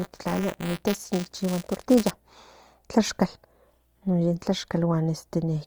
in tortillas non she tlachtlat